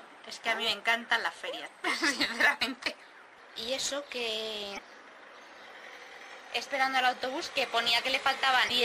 Es que a mí me encantan las ferias, sinceramente. Y eso que... Estamos esperando al autobús que ponía que le faltaban